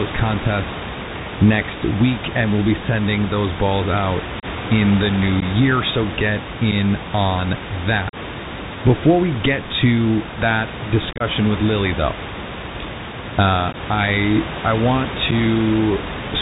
contests next week and we'll be sending those balls out in the new year. So get in on that. Before we get to that discussion with Lily, though, uh, I I want to